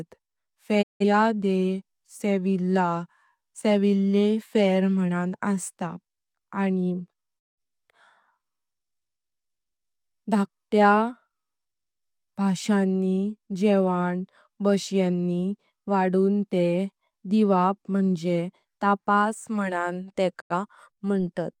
(Seville fair मनन आस्त), आनी ढाक्या भाष्यानी जेवाण वडून ते दिवाप मंजे मनन तेका मांतात।